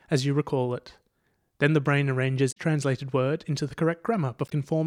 as you recall it. Then the brain arranges translated word into the correct grammar before can form